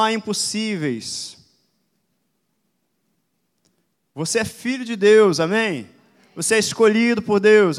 há impossíveis. Você é filho de Deus, amém? Você é escolhido por Deus,